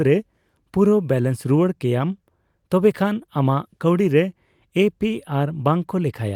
ᱢᱩᱫᱨᱮ ᱯᱩᱨᱟᱹᱣ ᱵᱮᱞᱮᱱᱥ ᱨᱩᱣᱟᱹᱲ ᱠᱮᱭᱟᱢ, ᱛᱚᱵᱮᱠᱷᱟᱱ ᱟᱢᱟᱜ ᱠᱟᱣᱰᱤ ᱨᱮ ᱮ ᱯᱤ ᱟᱨ ᱵᱟᱝ ᱠᱚ ᱞᱮᱠᱷᱟᱭᱟ